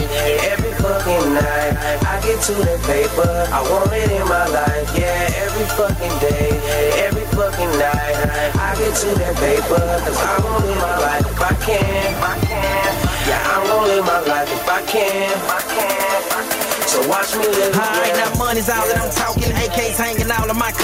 can. So Alright, now money's all that I'm talking. AKs hanging out of my